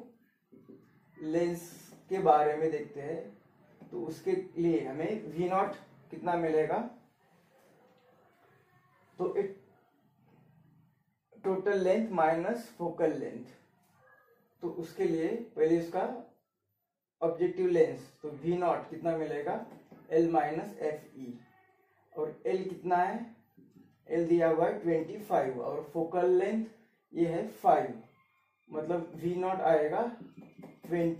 lens के बारे में देखते हैं तो उसके लिए हमें वी नॉट कितना मिलेगा तो it total length minus focal length तो उसके लिए पहले उसका ऑब्जेक्टिव लेंस तो वी नॉट कितना मिलेगा एल माइनस एफ ई और एल कितना है एल दिया हुआ है ट्वेंटी फाइव और फोकल लेंथ ये है फाइव मतलब वी नॉट आएगा ट्वेंटी